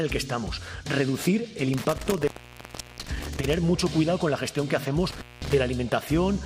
en el que estamos. Reducir el tener mucho cuidado con la gestión que hacemos de la alimentación,